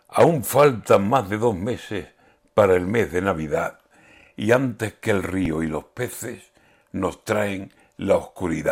Aún faltan más de dos meses para el mes de Navidad y antes que el río y los peces nos traen la oscuridad.